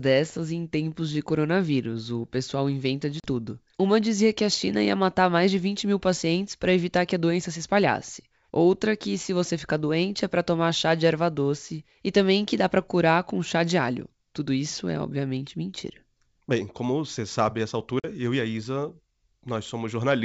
dessas em tempos de coronavírus, o pessoal inventa de tudo. Uma dizia que a China ia matar mais de 20 mil pacientes para evitar que a doença se espalhasse. Outra que se você ficar doente é para tomar chá de erva doce e também que dá para curar com chá de alho. Tudo isso é obviamente mentira. Bem, como você sabe, a essa altura, eu e a Isa, nós somos